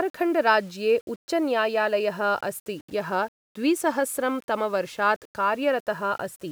झारखण्ड राज्ये उच्चन्यायालयः अस्ति यः द्विसहस्रं तमवर्षात् कार्यरतः अस्ति।